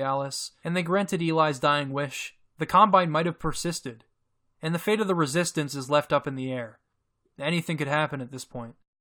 Borealis, and they granted Eli's dying wish, the Combine might have persisted, and the fate of the Resistance is left up in the air. Anything could happen at this point.